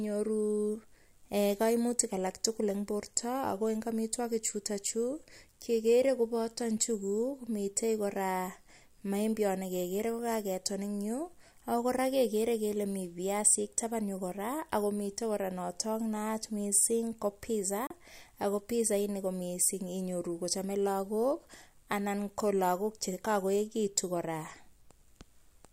inyoru um kaimutik alak tugul eng borta, ako eng amitwogi chutochu, kekere kobota njuguk mitei kora maembiot ne kekere ko kaketon eng yu, ako kora kekere kele mi viasik taban yu kora, ako mitei kora notok naat mising ko pizza, ako pizza ini ko mising inyoru kochame lagok, anan ko lagok che kakoekitu kora.